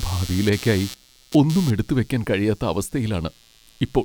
ഭാവിയിലേക്കായി ഒന്നും എടുത്ത് വെക്കാൻ കഴിയാത്ത അവസ്ഥയിലാണ് ഇപ്പോൾ.